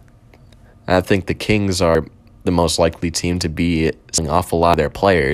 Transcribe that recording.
I think the Kings are the most likely team to be selling off a lot of their players,